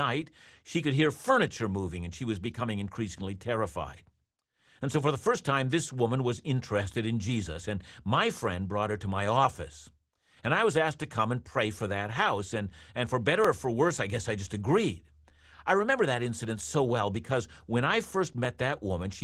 night she could hear furniture moving and she was becoming increasingly terrified. And so for the first time, this woman was interested in Jesus, and my friend brought her to my office. And I was asked to come and pray for that house, and, and for better or for worse, I guess I just agreed. I remember that incident so well because when I first met that woman, she